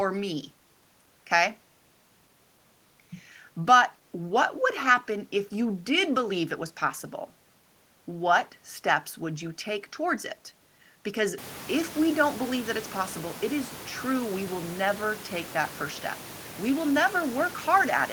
me. Okay? But what would happen if you did believe it was possible? What steps would you take towards it? Because if we don't believe that it's possible, it is true we will never take that first step. We will never work hard at